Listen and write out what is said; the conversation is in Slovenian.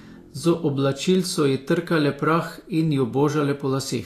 Z oblačil so ji trkale prah in jo božale po laseh.